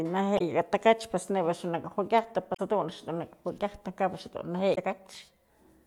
neje'e nyaka takach pues nebya a'ax nëkë jukyajtëm pues jadun a'ax dun nëkë jukyajtëm kap a'ax dun neje'e tyakach.